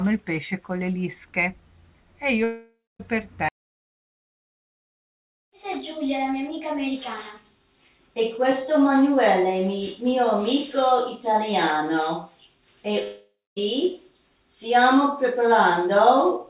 il pesce con le lische e io per te. Questa è Giulia, la mia amica americana. E questo Manuele, mi, mio amico italiano. E oggi stiamo preparando